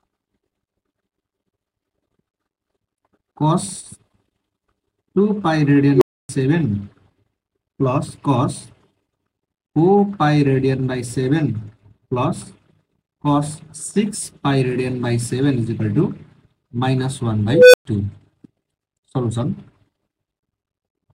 cos 2 pi radian 7 plus cos 4 pi radian by 7 plus cos 6 pi radian by 7 is equal to minus 1 2. Solution.